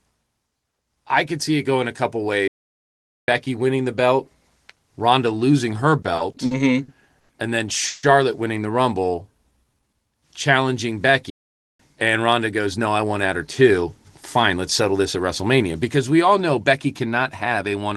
I could see it going a couple ways, Becky winning the belt, Ronda losing her belt, mm-hmm. and then Charlotte winning the Rumble, challenging Becky, and Ronda goes, "No, I want at her too." Fine, let's settle this at WrestleMania because we all know Becky cannot have a